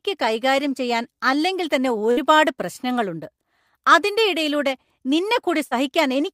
കൈകാര്യം ചെയ്യാൻ അല്ലെങ്കിൽത്തന്നെ ഒരുപാട് പ്രശ്നങ്ങളുണ്ട്; അതിൻ്റെ ഇടയിലൂടെ നിന്നെക്കൂടി സഹിക്കാൻ എനിക്ക്